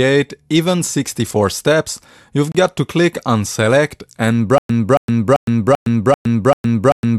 even 64 steps, you've got to click on Select and browse